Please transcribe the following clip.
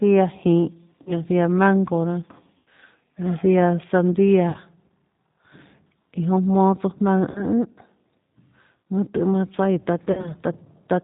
jonã ziaã jinhå ñanã ziaã mango jnanâ ñanã ziaã sandía iã jonã jmonå tsouã jmaønã ùnhãn mønâ tøhê manã tsaíã taã tiánãan taã